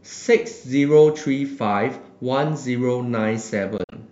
six zero three five one zero nine seven